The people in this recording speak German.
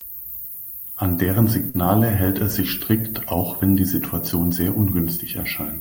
An deren Signale hält er sich strikt, auch wenn die Situation sehr ungünstig erscheint.